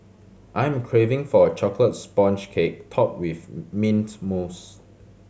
I am craving for a chocolate sponge cake topped with mint mousse